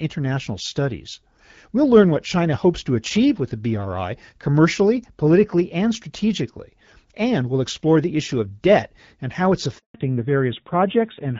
International Studies. We'll learn what China hopes to achieve with the BRI commercially, politically, and strategically and we'll explore the issue of debt and how it's affecting the various projects and